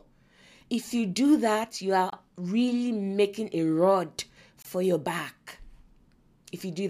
If you do that, you are really making a rod for your back. If you do